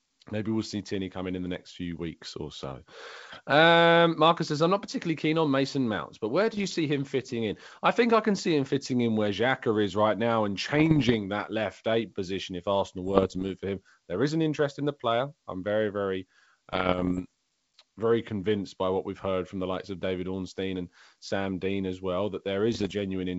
Maybe we'll see Tierney come in in the next few weeks or so. Um, Marcus says, I'm not particularly keen on Mason Mounts, but where do you see him fitting in? I think I can see him fitting in where Xhaka is right now and changing that left eight position if Arsenal were to move for him. There is an interest in the player. I'm very, very um, very convinced by what we've heard from the likes of David Ornstein and Sam Dean as well that there is a genuine